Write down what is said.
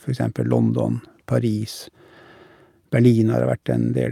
For eksempel London, Paris, Berlin har jeg vært en del